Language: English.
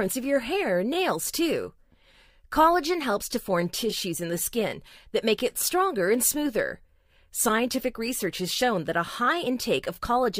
of your hair and nails, too. Collagen helps to form tissues in the skin that make it stronger and smoother. Scientific research has shown that a high intake of collagen